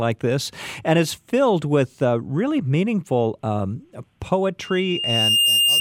like this, and it's filled with uh, really meaningful um, poetry and and